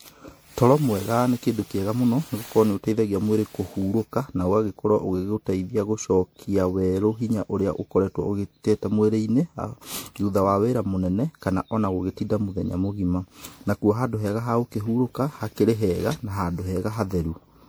Toro mwega nĩ kĩndũ kĩega mũno nĩ gũkorwo nĩ ũteithagia mwĩrĩ kũhurũka na ũgagĩkorwo ũgĩ gũteithia gũcokia werũ hinya ũrĩa ũkoretwo ũgĩtete mwĩrĩ-inĩ, thutha wa wĩra mũnene kana ona gũgĩtinda mũthenya mũgĩma. Nakuo handũ hega ha gũkũhurũka hakĩrĩ hega na handũ hega hatheru.